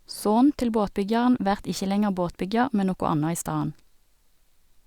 Son til båtbyggjaren vert ikkje lenger båtbyggjar, men noko anna i staden.